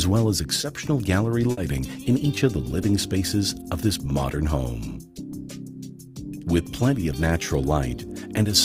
well as exceptional gallery lighting in each of the living spaces of this modern home. With plenty of natural light and a